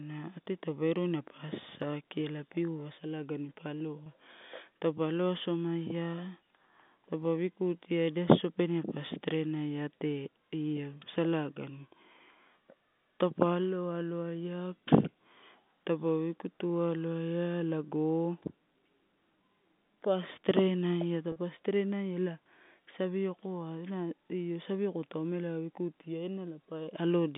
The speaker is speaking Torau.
Ate taupe iruina pa assakia ela piua salagani pa aloa, taupe alo asomaia, taupe wikutia ida sosopenea pa serenaia ate io salagani. Taupa aloaia, taupa wikutu aloaia lago pa stereeinaia, taupa stereinaia eela saviokoa ena io savioko tau amela wikutia ennala pa allodia